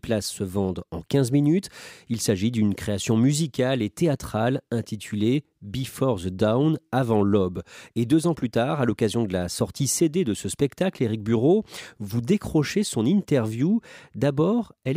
places se vendent en 15 minutes. Il s'agit d'une création musicale et théâtrale intitulée Before the Down, avant l'aube. Et deux ans plus tard, à l'occasion de la sortie CD de ce spectacle, Eric Bureau, vous décrochez son interview. D'abord, elle